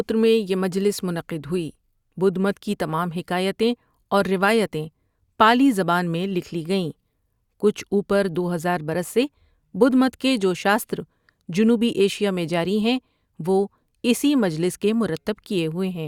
پتر میں یہ مجلس منعقد ہوئی بدھ مت کی تمام حکایتیں اور روایتیں پالی زبانی میں لکھ لی گئیں کچھ اوپر دو ہزار برس سے بدھ مت کے جو شاستر جنوبی ایشیا میں جاریہیں وہ اسی مجلس کے مرتب کیے ہوئے ہیں